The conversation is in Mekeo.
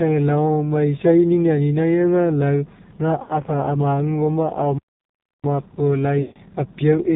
laoamaisai ninianinai aga lau ga aka amaguoma aoma puo lai papiau